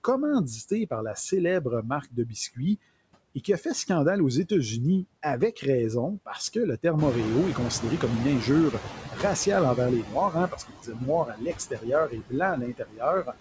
commanditée par la célèbre marque de biscuits, et qui a fait scandale aux États-Unis avec raison parce que le terme Oreo est considéré comme une injure raciale envers les Noirs, hein, parce qu'on disait noir à l'extérieur et blanc à l'intérieur.